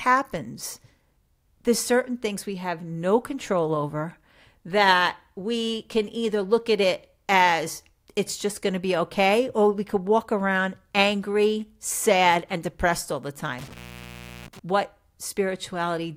happens, there's certain things we have no control over that we can either look at it as it's just going to be okay, or we could walk around angry, sad, and depressed all the time. What spirituality